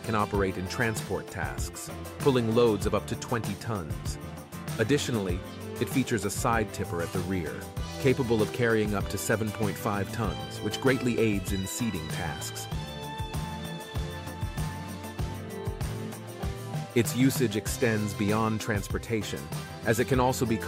can operate in transport tasks, pulling loads of up to 20 tons. Additionally, it features a side tipper at the rear, capable of carrying up to 7.5 tons, which greatly aids in seeding tasks. Its usage extends beyond transportation, as it can also be